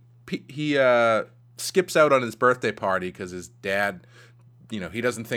he he uh, skips out on his birthday party because his dad, you know, he doesn't think